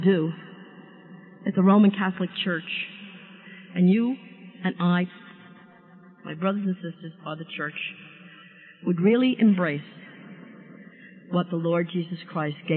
do at the Roman Catholic Church. And you and I my brothers and sisters by the church, would really embrace what the Lord Jesus Christ